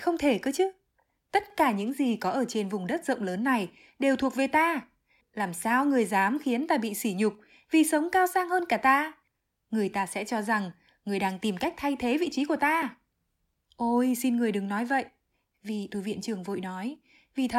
không thể cơ chứ? Tất cả những gì có ở trên vùng đất rộng lớn này đều thuộc về ta. Làm sao người dám khiến ta bị sỉ nhục vì sống cao sang hơn cả ta? người ta sẽ cho rằng người đang tìm cách thay thế vị trí của ta ôi xin người đừng nói vậy vì từ viện trưởng vội nói vì